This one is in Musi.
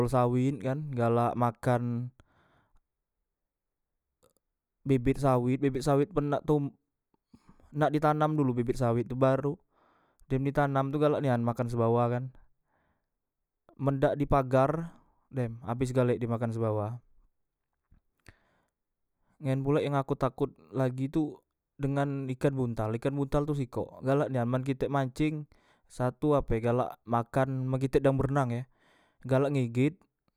sawet kan galak makan ek bebet sawet bebet sawet men nak tomb nak di tanam dulu bebet sawet tu baru dem di tanam tu galak nian dimakan subawa kan men dak di pagar dem abes galek dimakan subawa ngen pulek yang aku takot lagi tu dengan ikan buntal ikan buntal tu sikok galak nian men kitek manceng satu apek galak makan men kite dang berenang e galak ngeget